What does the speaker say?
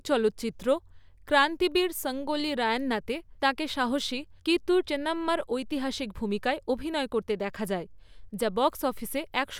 চলচ্চিত্র ক্রান্তিবীর সাঙ্গোল্লি রায়ন্নাতে তাঁকে সাহসী কিত্তুর চেনাম্মার ঐতিহাসিক ভূমিকায় অভিনয় করতে দেখা যায়, যা বক্স অফিসে একশো